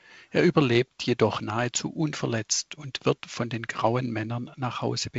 Er überlebt jedoch nahezu unverletzt und wird von den grauen Männern nach Hause